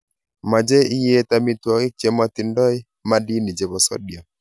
meche iet. amitwogik che matindoi madini chepo sodiam.